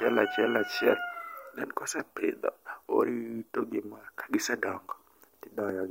achiel achiel achiel then kosepidho, orito gi ma kagise dongo tidoyo